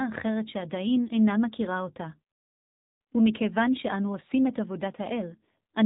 אחרת שעדיין אינה מכירה אותה. ומכיוון שאנו עושים את עבודת האל,